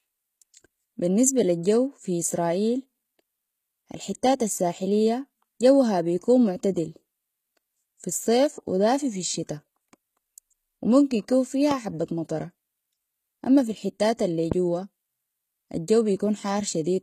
بالنسبة للجو في إسرائيل الحتات الساحلية جوها بيكون معتدل في الصيف ودافع في الشتاء وممكن يكون فيها حبة مطرة أما في الحتات اللي جوه الجو بيكون حار شديد